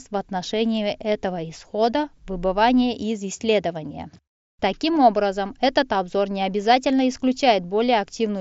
в отношении этого исхода, выбывания из исследования. Таким образом, этот обзор не обязательно исключает более активную